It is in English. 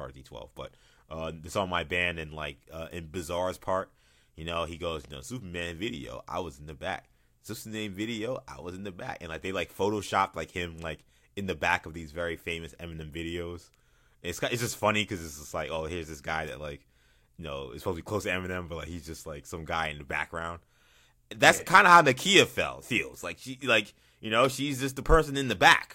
part of D12, but uh, the song "My Band" and like uh, in Bizarre's part, you know, he goes, you know, Superman video, I was in the back. Superman video, I was in the back, and like they like photoshopped like him like in the back of these very famous Eminem videos. It's it's just funny because it's just like, oh, here's this guy that like, you know, is supposed to be close to Eminem, but like he's just like some guy in the background. That's yeah. kind of how Nakia felt feels like she like you know she's just the person in the back